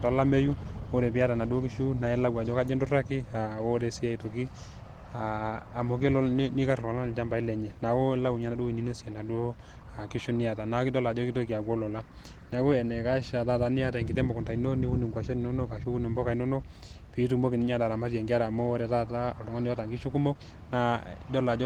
olameyu ore piyata naduo kishu naye ilau ajo kaji induraki naa ore sii aitoki aa amu kelo niikar iltung'anak ilchambai lenye neeku ilau nye enaduo woi ninosie inaduo kishu niyata. Naake intoki adol ajo kitoki aaku olola. Neeku enaikash taa taata niyata enkiti mukunda ino niun nkwashen inonok ashu niun mpuka inonok piitumoki ninye ataramatie nkera amu ore taata oltung'ani oata nkishu kumok naa idol ajo